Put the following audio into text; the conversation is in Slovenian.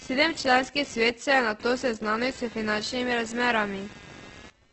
Sedemčlanski svet se je nato seznanil s finančnimi razmerami.